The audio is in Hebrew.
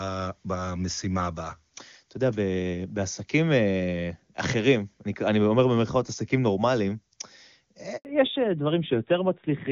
ב- במשימה הבאה. אתה יודע, ב- בעסקים אה, אחרים, אני, אני אומר במרכאות עסקים נורמליים, אה, יש אה, דברים שיותר מצליחים,